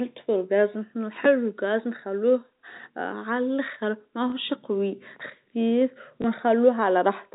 ونتفو الغاز نحركو الغاز نخلوه عالآخر ماهوش قوي خفيف ونخلوه على راحة